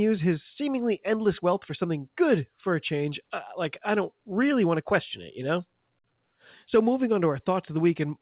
use his seemingly endless wealth for something good for a change, uh, like I don't really want to question it, you know. So moving on to our thoughts of the week, and